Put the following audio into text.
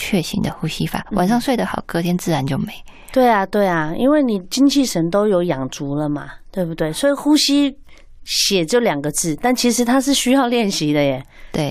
却型的呼吸法。晚上睡得好，隔天自然就没。对啊，对啊，因为你精气神都有养足了嘛，对不对？所以呼吸，写就两个字，但其实它是需要练习的耶。对，